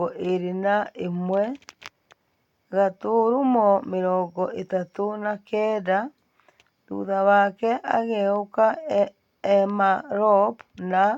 erĩ na ĩmwe gaturumo mĩrongo ĩtatũ na kenda, thutha wake ageũka emma rop na